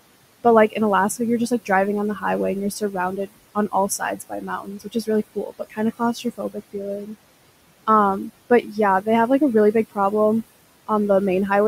But like in Alaska, you're just like driving on the highway and you're surrounded on all sides by mountains, which is really cool, but kind of claustrophobic feeling. Um, but yeah, they have like a really big problem on the main highway